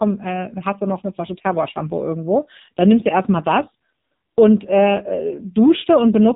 komm, äh, hast du noch eine Flasche Terror-Shampoo irgendwo? Dann nimmst du erstmal das und äh, äh, duschte und benutzte